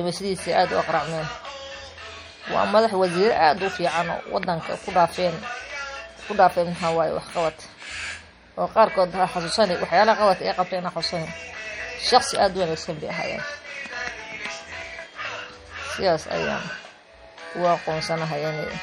sidaas ayaan ku aqoonsan